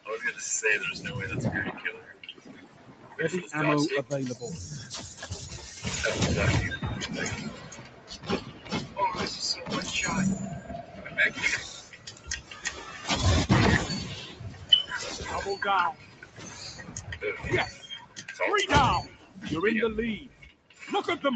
say there's no way that's a great killer. Ready ammo available. Oh, this is so one shot. back here. Double down. Yes! Three down! You're in the lead. Look at them